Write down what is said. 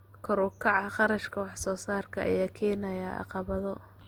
Kor u kaca kharashka wax soo saarka ayaa keenaya caqabado.